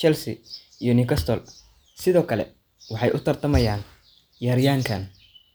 Chelsea, iyo Newcastle sidoo kale waxay u tartamayaan ciyaaryahankan.